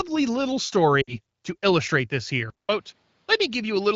lovely little story to illustrate this here. Quote, let me give you a little